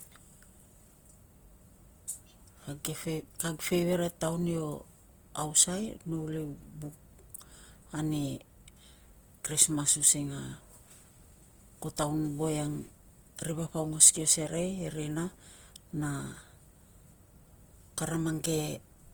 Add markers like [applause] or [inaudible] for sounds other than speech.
[noise] kag feiveret taun io ausai no uli buk ani krismas using ko taun voiang ri vap aungos kio serei e rina. Kara mang ke